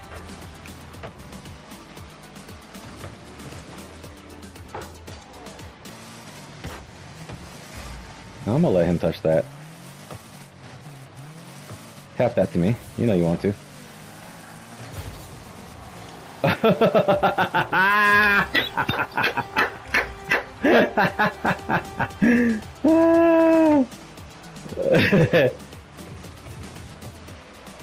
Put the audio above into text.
I'm gonna let him touch that. Half that to me. You know you want to.